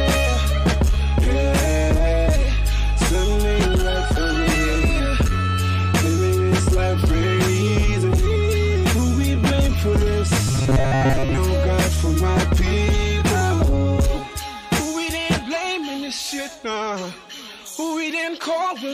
this shit now. Who we didn't call when